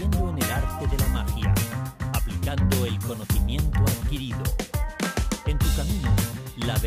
en el arte de la magia. Aplicando el conocimiento adquirido. En tu camino, la